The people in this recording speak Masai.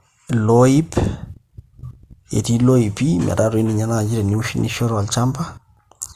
oloip, etii ilopipi ata toi ninye naai eniunisho tolchamba